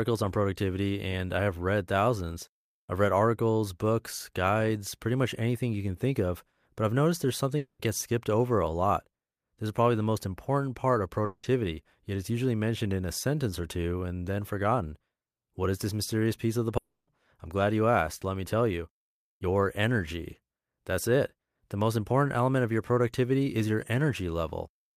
articles on productivity and I have read thousands. I've read articles, books, guides, pretty much anything you can think of, but I've noticed there's something gets skipped over a lot. This is probably the most important part of productivity, yet it's usually mentioned in a sentence or two and then forgotten. What is this mysterious piece of the I'm glad you asked. Let me tell you. Your energy. That's it. The most important element of your productivity is your energy level.